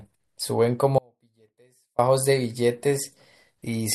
suben como fajos de billetes y